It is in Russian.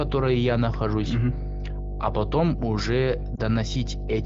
которой я нахожусь, угу. а потом уже доносить